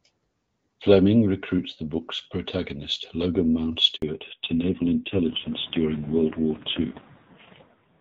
Fleming recruits the book's protagonist, Logan Mountstuart, to naval intelligence during World War Two.